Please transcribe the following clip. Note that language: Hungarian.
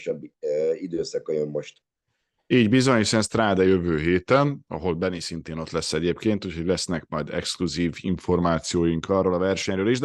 időszaka jön most. Így bizony, hiszen Stráda jövő héten, ahol Benny szintén ott lesz egyébként, úgyhogy lesznek majd exkluzív információink arról a versenyről is, de